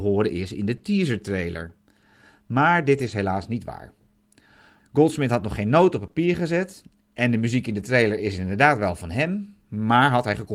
horen is in de teaser trailer. Maar dit is helaas niet waar. Goldsmith had nog geen noot op papier gezet en de muziek in de trailer is inderdaad wel van hem, maar had hij